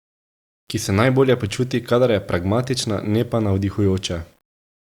Ki se najbolje počuti, kadar je pragmatična, ne pa navdihujoča.